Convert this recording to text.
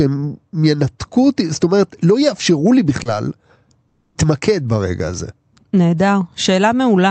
שהם ינתקו אותי, זאת אומרת, לא יאפשרו לי בכלל להתמקד ברגע הזה. נהדר, שאלה מעולה.